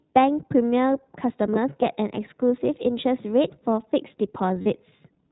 Bank Premier customers get an exclusive interest rate for fixed deposits